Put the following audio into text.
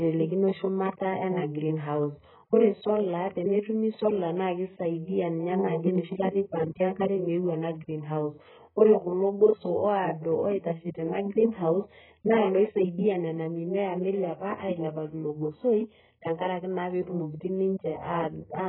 shumata ena greenhouse ore solar tenetumi solar naa kisaidia ninye naaji enoshikata ipumpi enkare meou ena greenhouse ore kulo goso oodo oitashe tena greenhouse naa iloosaidia nena mimea milepa ailepaki ilo gosoi tenkaraki naa pee etumoki ninche aanotito